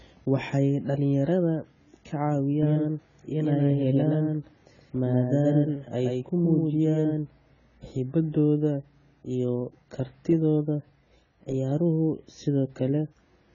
waxay dhallinyarada ka caawiyaan inay helaan madal ay ku muujiyaan hibadooda iyo kartidooda. Ciyaaruhu sidoo kale